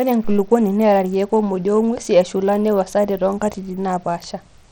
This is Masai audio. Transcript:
Ore enkulukuoni neata irkiek oo modio ong'wesi eshula neiwosate too nkatitin naapashaa.